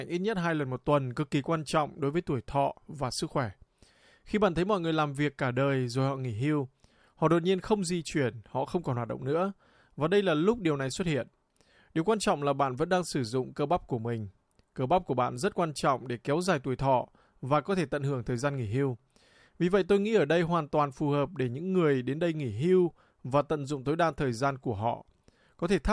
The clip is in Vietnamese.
ít nhất hai lần một tuần cực kỳ quan trọng đối với tuổi thọ và sức khỏe. Khi bạn thấy mọi người làm việc cả đời rồi họ nghỉ hưu, họ đột nhiên không di chuyển, họ không còn hoạt động nữa. Và đây là lúc điều này xuất hiện. Điều quan trọng là bạn vẫn đang sử dụng cơ bắp của mình. Cơ bắp của bạn rất quan trọng để kéo dài tuổi thọ và có thể tận hưởng thời gian nghỉ hưu. Vì vậy tôi nghĩ ở đây hoàn toàn phù hợp để những người đến đây nghỉ hưu và tận dụng tối đa thời gian của họ có thể tham